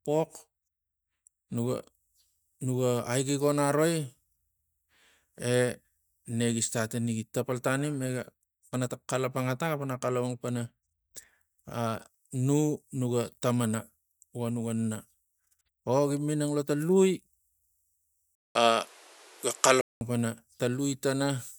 pox nuga nuga aigigonaroi e ne gi stat ina gi tapal tanim eh ga pana tang xalapang ata pana xalapang pana a nu nuga tamana vo nuga na o gi ming lo ta lui a gi xalapang pana tang lui tana